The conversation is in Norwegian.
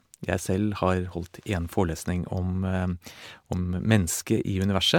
Jeg selv har holdt en forelesning om om mennesket i universet.